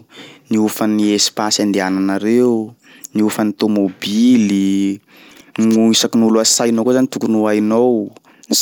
ny hofan'ny espace andehananareo, ny hofan'ny tômôbily, mo- isaky ny olo asainao koa zany tokony ho hainao, ny